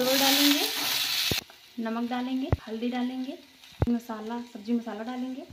परवल डालेंगे नमक डालेंगे हल्दी डालेंगे मसाला सब्जी मसाला डालेंगे